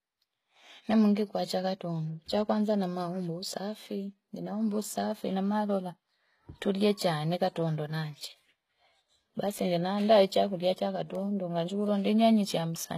Namungikwachaga tundu chakwanza namaumu usafii ninaumbu safi na malola tulie chani nikatundonanche basi naanda ichakulia chakatondo nanjugula nde nyani chamsani